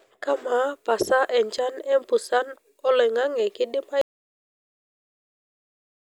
amaa pasa enchan empusan olang'ange' kidimayu